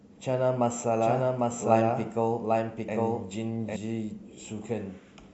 Chana Masala Lime Pickle and Jingisukan